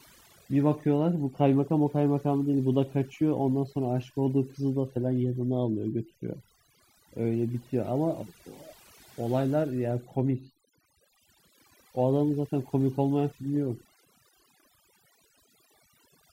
Bir bakıyorlar bu kaymakam o kaymakam değil. Bu da kaçıyor. Ondan sonra aşık olduğu kızı da falan yanına alıyor götürüyor. Öyle bitiyor ama o- o- olaylar ya komik. O adamın zaten komik olmayan filmi yok.